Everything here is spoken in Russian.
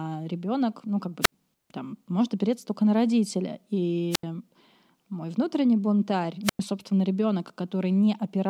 ребенок, ну, как бы, там, может опереться только на родителя. И мой внутренний бунтарь, собственно, ребенок, который не опирался